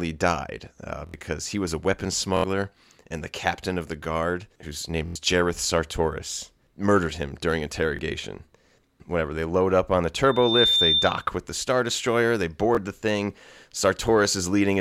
died uh, because he was a weapons smuggler and the captain of the guard, whose name is Jareth Sartoris, murdered him during interrogation. Whatever, they load up on the turbo lift, they dock with the Star Destroyer, they board the thing. Sartoris is leading